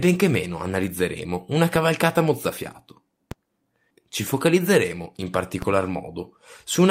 benché meno analizzeremo una cavalcata mozzafiato. Ci focalizzeremo in particolar modo su una